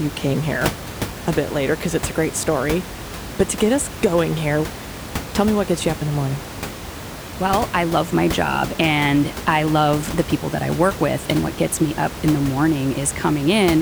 came here a bit later because it's a great story. But to get us going here, tell me what gets you up in the morning. Well, I love my job and I love the people that I work with. And what gets me up in the morning is coming in